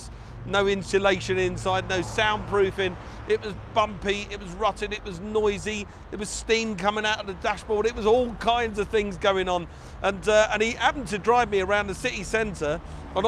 no insulation inside, no soundproofing. It was bumpy, it was rutted, it was noisy, there was steam coming out of the dashboard, it was all kinds of things going on. And, uh, and he happened to drive me around the city centre and